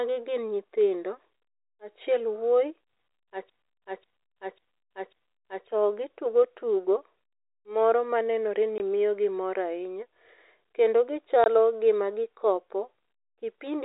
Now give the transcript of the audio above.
magi gin nyithindo achiel wuoi achiel to gitugo tugo moro manenore ni miyo gi mor ahinya kendo gichalo gima gikopo kipindi